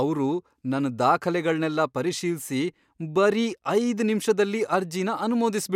ಅವ್ರು ನನ್ ದಾಖಲೆಗಳ್ನೆಲ್ಲ ಪರಿಶೀಲ್ಸಿ ಬರೀ ಐದ್ ನಿಮಿಷ್ದಲ್ಲಿ ಅರ್ಜಿನ ಅನುಮೋದಿಸ್ಬಿಟ್ರು!